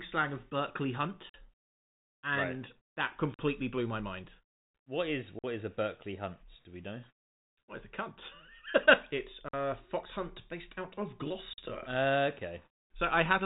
slang of Berkeley Hunt, and right. that completely blew my mind. What is what is a Berkeley Hunt? Do we know? What is a cunt? it's uh, Fox Hunt based out of Gloucester. Uh, okay. So I had a